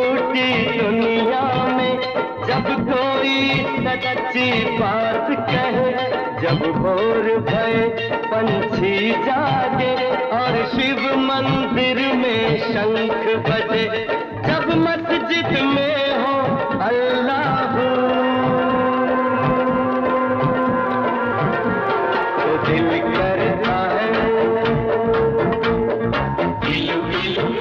झूठी दुनिया में जब कोई सच्ची बात कहे जब भोर भय पंछी जागे और शिव मंदिर में शंख बजे जब मस्जिद में हो अल्लाह तो दिल